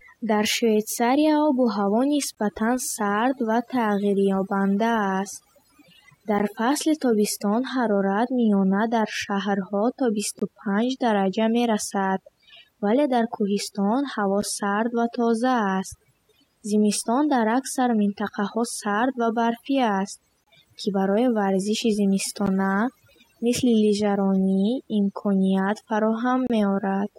Дар Швейтсария обу ҳаво нисбатан сард ва тағйирёбанда аст. Дар фасли тобистон ҳарорат миёна дар шаҳрҳо то бисту панҷ дараҷа мерасад, вале дар кӯҳистон ҳаво сард ва тоза аст. Зимистон дар аксар минтақаҳо сард ва барфӣ аст, ки барои варзиши зимистона, мисли лижаронӣ, имконият фароҳам меорад.